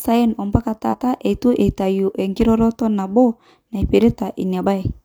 ompaka taata eitu eitayu inkiroroto nabo naipirta inabae .